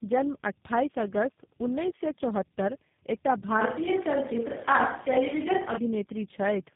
जन्म अट्ठाइस अगस्त उन्नैस सए चौहत्तर, एकटा भारतीय चलचित्र आ टेलीविज़न अभिनेत्री छथि।